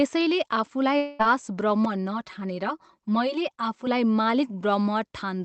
त्यसैले आफुलाई दास ब्रह्म नठानेर मैले आफुलाई मालिक ब्रह्म